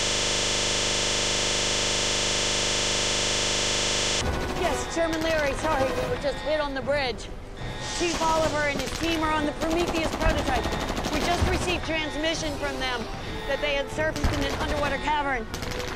on the bridge. Chief Oliver and his team are on the Prometheus prototype. We just received transmission from them that they had surfaced in an underwater cavern.